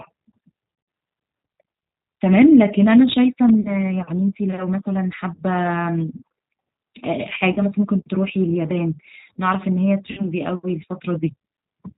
تمام لكن انا شايفة ان يعني انت لو مثلا حابة آه، حاجة مثلا ممكن تروحي اليابان نعرف ان هي تريندي قوي الفترة دي